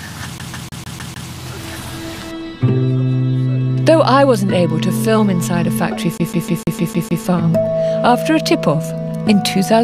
Though I wasn't able to film inside a factory farm, after a tip-off, in